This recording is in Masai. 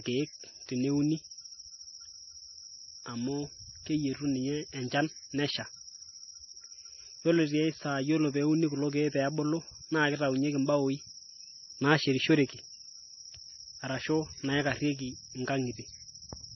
irkeek teneuni, amu keyieutu ninye enchan nesha, iyiolo tiae saa yiolo pee euni kulo keek nebulu, nitayunyieki inkeek naashetishoreki ashu naitayunyieki inkang'itie.